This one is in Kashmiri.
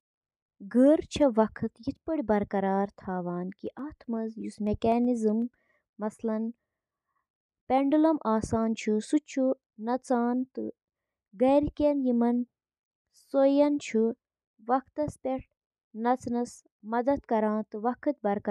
ہٕنٛدیٚن طرفن چھِ لٔٹہِ آسان، یتھ ریڈنگ تہِ ونان چھِ، واریاہو وجوہاتو کِنۍ، یتھ منٛز شٲمِل چھِ: جعل سازی تہٕ کلپنگ رُکاوٕنۍ، بوزنہٕ یِنہٕ والیٚن ہٕنٛز مدد، لباس کم کرُن تہٕ